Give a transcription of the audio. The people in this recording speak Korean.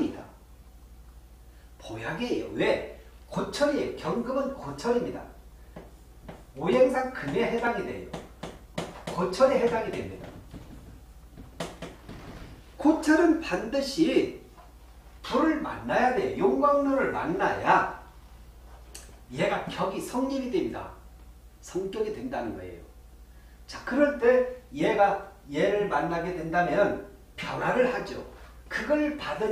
보약이에요. 왜? 고철이에요. 경금은 고철입니다. 오행상 금에 해당이 돼요. 고철에 해당이 됩니다. 고철은 반드시 불을 만나야 돼요. 용광로를 만나야 얘가 격이 성립이 됩니다. 성격이 된다는 거예요. 자, 그럴 때 얘가 얘를 만나게 된다면 변화를 하죠. 그걸